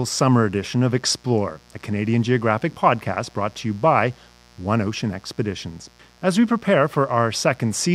summer edition of Explore, a Canadian Geographic podcast brought to you by One Ocean Expeditions. As we prepare for our second